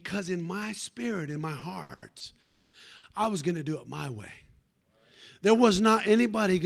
Because in my spirit, in my heart, I was going to do it my way. There was not anybody going